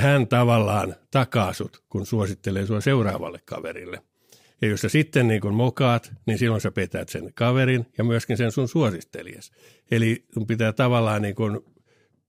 hän tavallaan takaa sut, kun suosittelee sua seuraavalle kaverille. Ja jos sä sitten niin kun mokaat, niin silloin sä petät sen kaverin ja myöskin sen sun suosittelijas. Eli sun pitää tavallaan niin kun